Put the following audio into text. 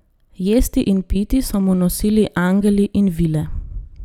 Jesti in piti so mu nosili angeli in vile.